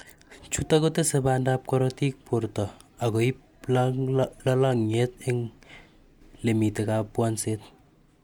Chutok kotese bandab korotik borto akoib lalang'iet eng lemite kabwanseet